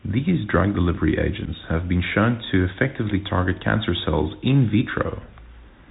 These drug delivery agents have been shown to effectively target cancer cells "in vitro".